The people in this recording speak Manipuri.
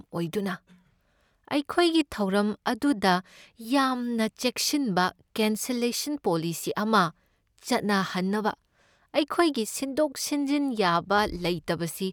ꯑꯣꯏꯗꯨꯅ, ꯑꯩꯈꯣꯏꯒꯤ ꯊꯧꯔꯝ ꯑꯗꯨꯗ ꯌꯥꯝꯅ ꯆꯦꯛꯁꯤꯟꯕ ꯀꯦꯟꯁꯂꯁꯟ ꯄꯣꯂꯤꯁꯤ ꯑꯁꯤ ꯆꯠꯅꯍꯟꯅꯕ ꯑꯩꯈꯣꯏꯒꯤ ꯁꯤꯟꯗꯣꯛ ꯁꯤꯟꯖꯤꯟ ꯌꯥꯕ ꯂꯩꯇꯕꯁꯤ